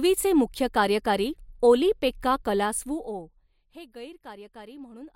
पूर्वीचे मुख्य कार्यकारी ओली पेक्का कलास्वुओ हे गैर कार्यकारी म्हणून